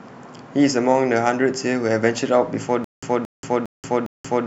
he is among the hundreds here who have ventured out before dawn